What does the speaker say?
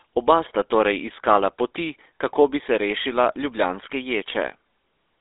Oba sta torej iskala poti, kako bi se rešila ljubljanske ječe.